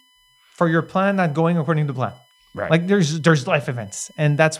for your plan not going according to plan. Right. Like there's there's life events, and that's